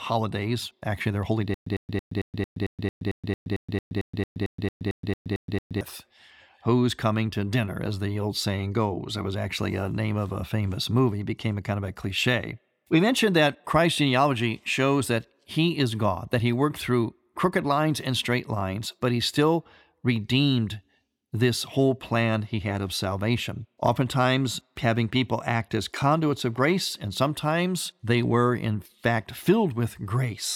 holidays, actually, they're holy days, with. Who's coming to dinner, as the old saying goes? It was actually a name of a famous movie, became a kind of a cliche. We mentioned that Christ's genealogy shows that he is God, that he worked through crooked lines and straight lines, but he still redeemed this whole plan he had of salvation. Oftentimes, having people act as conduits of grace, and sometimes they were, in fact, filled with grace.